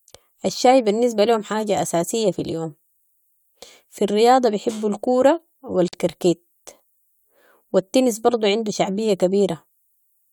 ، الشاي بالنسبة ليهم حاجة أساسية في اليوم. في الرياضة بحبوا الكورة والكركيت والتنس برضو عندو شعبية كبيرة